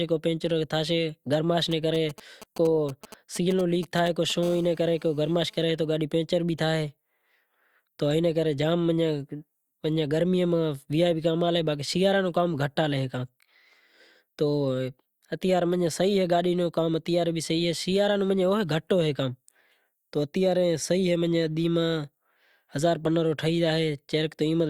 کو پنچر تھاشے گرماش نے کرے کو سیل تھائے پنچر بھی تھائے تو اینے کرے جام گرمی ماں وی آئی پی کام ہلے پنڑ شیاراں روں کام گھٹ ہالے۔ تو اتیارے صحیح اے گرمی ماں ہزار پنڈراں ہو ٹھئی زائیں چاے مار تو ایمیں